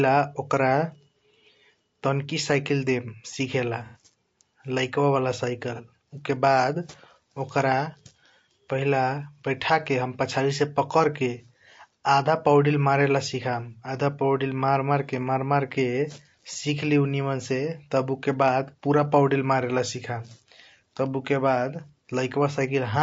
ओकर टंकी साइकल देम सीखे ला । लीक वाला साइकल उके बाद ओकर पहिला हम बैठके हम पसादी पकरके आध पौडील मरेर सिखम । आधा पौडील मार मार के मार मार के सिखली उ निमन से तब उके बाद पूरा पौडील मरेल सिखम । तब उके बाद लैकवा साइकल